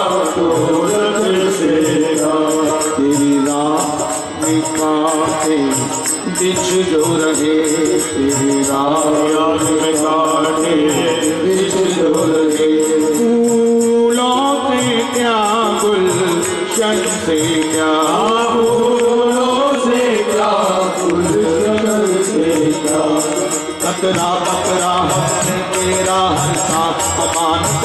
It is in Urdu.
دولت سے کیا تیری راہ میں بکا بچھ جو رہے تیری راہ میں بتا بچھ جو رہے پھولوں پہ کیا گل جگ سے کیا بکرا بکرا ہے تیرا ہنسا امانت